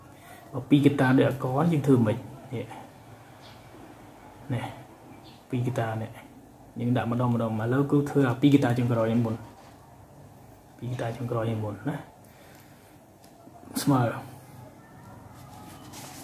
បើ2កតាដោយអកនយើងធ្វើមិននេះនេះ2កតានេះយើងដាក់ម្ដងម្ដងឥឡូវគឺធ្វើអាពីហ្គីតាចុងក្រោយនេះមុនពីហ្គីតាចុងក្រោយនេះមុនណាស្មើ